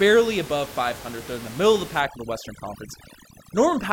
barely above 500. They're in the middle of the pack of the Western Conference. Norman Powell's